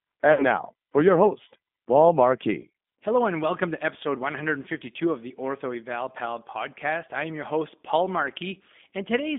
And now, for your host, Paul Marquis. Hello, and welcome to episode 152 of the Ortho Eval Pal podcast. I am your host, Paul Marquis, and today's